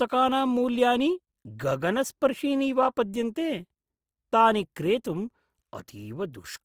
पुस्तकानां मूल्यानि गगनस्पर्शीनि इवापद्यन्ते। तानि क्रेतुम् अतीव